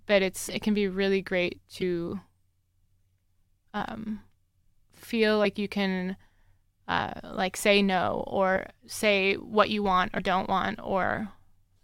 but it's it can be really great to um feel like you can uh like say no or say what you want don't want or